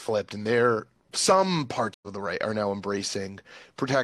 flipped, and they're some parts of the right are now embracing